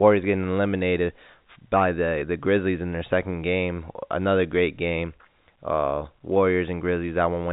Warriors getting eliminated by the the Grizzlies in their second game, another great game. Uh, Warriors and Grizzlies. That one went